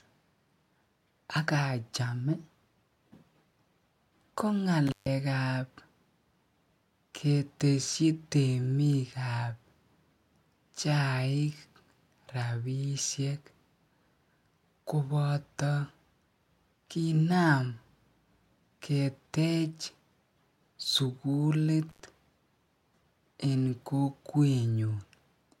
akacham ih ko ketesyi temikab chaik rabisiek koboto kinaam ketech sugulit en kokwenyon.